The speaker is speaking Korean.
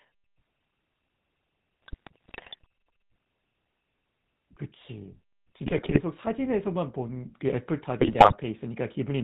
그치. 진짜 계속 사진에서만 본 그 애플탑이 내 앞에 있으니까 기분이